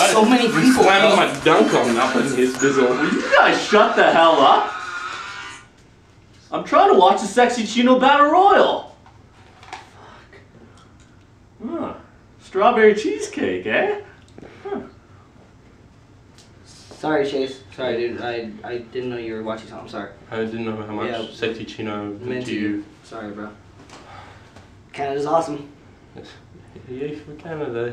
So many people. Slamming my dunk on up in his bizzle. Will you guys shut the hell up? I'm trying to watch the Sexy Chino Battle Royal. Fuck. Huh. Strawberry cheesecake, eh? Huh. Sorry, Chase. Sorry, dude. I I didn't know you were watching I'm sorry. I didn't know how much yeah, Sexy Chino meant to you. you. Sorry, bro. Canada's awesome. He's from Canada,